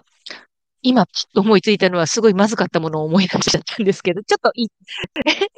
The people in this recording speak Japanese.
今、ちょっと思いついたのは、すごいまずかったものを思い出しちゃったんですけど、ちょっといい、